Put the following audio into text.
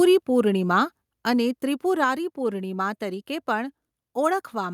પૂર્ણિમા અને ત્રિપુરારી પૂર્ણિમા તરીકે પણ ઓળખવામાં